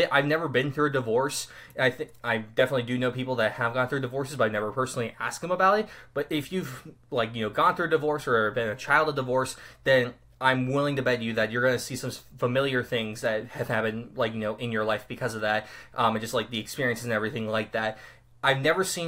it. I've never been through a divorce. I think I definitely do know people that have gone through divorces, but I've never personally asked them about it. But if you've like you know gone through a divorce or been a child of divorce, then I'm willing to bet you that you're going to see some familiar things that have happened, like you know, in your life because of that, um, and just like the experiences and everything like that. I've never seen